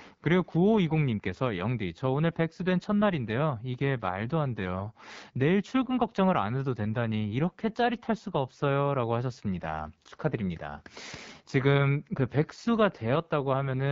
그리고 9520님께서 영디, 저 오늘 백수된 첫날인데요. 이게 말도 안 돼요. 내일 출근 걱정을 안 해도 된다니 이렇게 짜릿할 수가 없어요. 라고 하셨습니다. 축하드립니다. 지금 그 백수가 되었다고 하면은